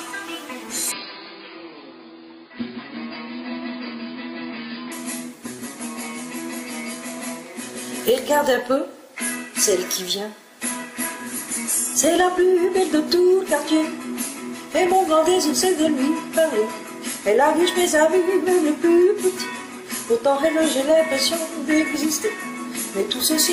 Et regarde un peu celle qui vient. C'est la plus belle de tout le quartier. Et mon grand désir, c'est de lui parler. Elle a vu mes amis, même les plus petits. Pourtant, elle, j'ai l'impression d'exister. Mais tout ceci